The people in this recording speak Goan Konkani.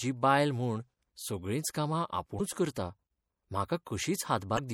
बायल म्हूण सगळींच कामां आपूणूच करता, म्हाका कशींच हातभार